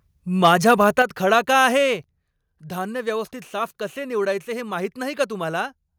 माझ्या भातात खडा का आहे? धान्य व्यवस्थित साफ कसे निवडायचे हे माहीत नाही का तुम्हाला?